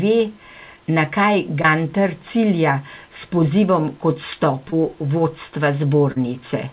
ve, na kaj Gantar cilja s pozivom k odstopu vodstva zbornice.